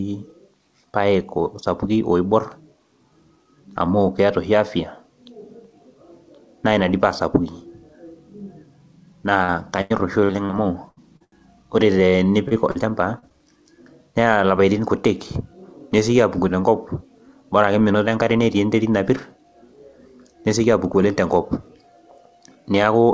paek sapukin oibor amu keata oshi afia naa ina dei paa sapuki. Naa kanyor oshi oleng' amu, ore tenipik olchamba, neya ilapaitin kutik nesioki aapuku tenkop, ore ake meinoto enkare neinot enterit napir, neitoki aapuku oleng' tenkop neaku